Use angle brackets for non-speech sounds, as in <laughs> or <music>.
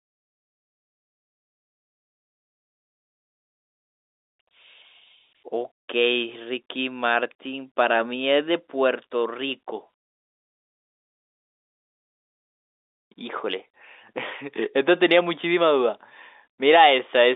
Ok, Ricky Martin, para mí es de Puerto Rico. Híjole. <laughs> Esto tenía muchísima duda. Mira esta,